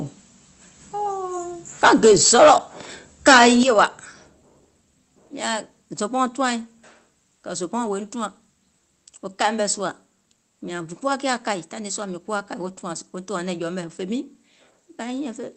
ka gè zɔlɔ̀, ka yèwȧ, mìȧŋ zòòbɔɔɔ̀ŋj tuȧiŋ, kɛ̀ zòòbɔɔɔ̀ŋ wòiŋ tùȧŋ, wo kaì mɛ̀ sùȧ, mìȧŋ mìŋ kuwa kiȧ kȧì, taìŋ nii sùȧ mìŋ kuwa kiȧ kȧì wo tùȧŋ nɛ̀ŋ jɔa mɛ̀,